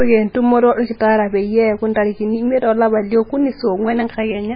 tipika entumoto olkitarri peyie eeku ntarikini iimiet olapa li okuni saa onguan enkakenya